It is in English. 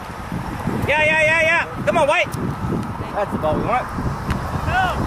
Yeah, yeah, yeah, yeah. Come on, White. That's the ball we want. No.